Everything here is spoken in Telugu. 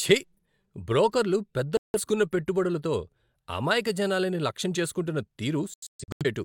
ఛీ! బ్రోకర్లు పెద్ద రిస్కున్న పెట్టుబడులతో అమాయక జనాలని లక్ష్యం చేసుకుంటున్న తీరు సిగ్గు చేటు!